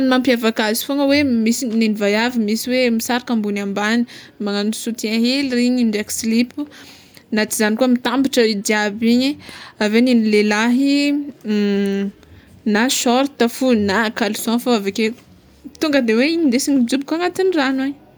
ny mampiavaka azy fogna hoe misy nen'ny vaiavy misy hoe misaraka ambony ambany magnagno soutien hely regny ndraiky silipo na tsy zany koa mitambatra izy jiaby igny aveo neny lilahy na sôrta fohy na caleçon fôgna aveke tonga de hoe igny indesiny mijoboky agnatin'ny ragno any.